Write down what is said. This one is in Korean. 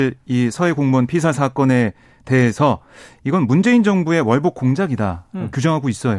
이 서해 공무원 피살 사건에 대해서 이건 문재인 정부의 월북 공작이다 음. 규정하고 있어요.